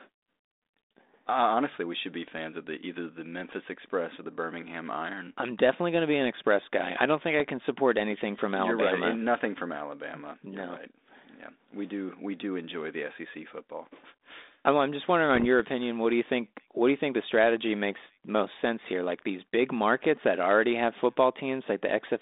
Uh, honestly, we should be fans of the either the Memphis Express or the Birmingham Iron. I'm definitely going to be an Express guy. I don't think I can support anything from Alabama. You're right. Nothing from Alabama. No. Right. Yeah, we do. We do enjoy the SEC football. I'm, I'm just wondering, on your opinion, what do you think? What do you think the strategy makes most sense here? Like these big markets that already have football teams, like the XFL